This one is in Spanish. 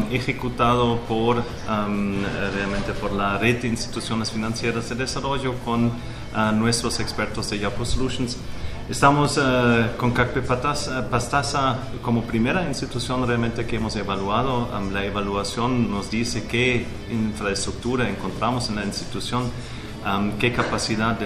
ejecutado por, realmente por la red de instituciones financieras de desarrollo con uh, nuestros expertos de Yapo Solutions. Estamos eh, con CACPE eh, Pastaza como primera institución realmente que hemos evaluado. la evaluación nos dice qué infraestructura encontramos en la institución, qué capacidad del